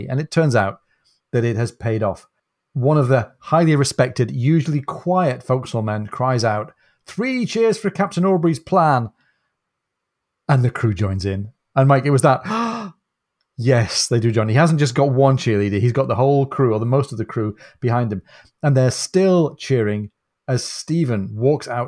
And it turns out that it has paid off. One of the highly respected, usually quiet forecastle men cries out, Three cheers for Captain Aubrey's plan and the crew joins in. And Mike, it was that. yes, they do join. He hasn't just got one cheerleader; he's got the whole crew, or the most of the crew, behind him, and they're still cheering as Stephen walks out